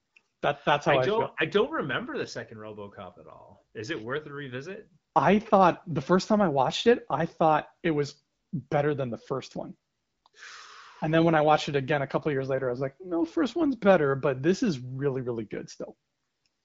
That that's how I, I don't feel. I don't remember the second RoboCop at all. Is it worth a revisit? I thought the first time I watched it, I thought it was better than the first one. And then when I watched it again a couple years later, I was like, no, first one's better, but this is really, really good still.